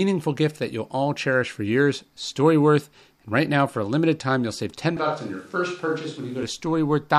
meaningful gift that you'll all cherish for years, Storyworth. And right now, for a limited time, you'll save 10 bucks on your first purchase when you go to storyworth.com